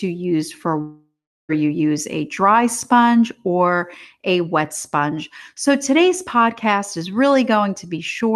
use for you use a dry sponge or a wet sponge. So today's podcast is really going to be short